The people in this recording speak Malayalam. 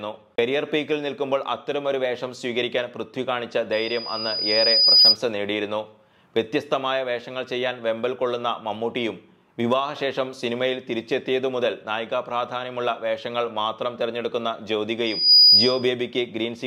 കരിയർ പീക്കിൽ നിൽക്കുമ്പോൾ അത്തരമൊരു വേഷം സ്വീകരിക്കാൻ പൃഥ്വി കാണിച്ച ധൈര്യം അന്ന് ഏറെ പ്രശംസ നേടിയിരുന്നു വ്യത്യസ്തമായ വേഷങ്ങൾ ചെയ്യാൻ വെമ്പൽ കൊള്ളുന്ന മമ്മൂട്ടിയും വിവാഹശേഷം സിനിമയിൽ തിരിച്ചെത്തിയതു മുതൽ നായികാ പ്രാധാന്യമുള്ള വേഷങ്ങൾ മാത്രം തിരഞ്ഞെടുക്കുന്ന ജ്യോതികയും ജിയോ ബേബിക്ക് ഗ്രീൻ